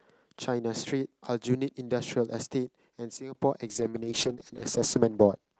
China Street Aljunied Industrial Estate and Singapore Examination and Assessment Board